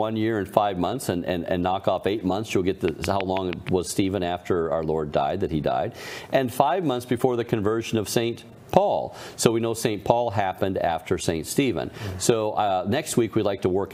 one year and five months and, and, and knock off eight months, you'll get the, how long was Stephen after our Lord died that he died, and five months before the conversion of St. Paul. So we know St. Paul happened after St. Stephen. Mm -hmm. So uh, next week we'd like to work